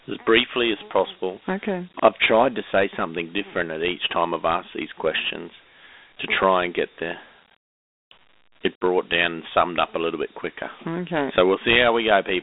as briefly as possible. Okay. I've tried to say something different at each time I've asked these questions to try and get the it brought down and summed up a little bit quicker. Okay. So we'll see how we go, people.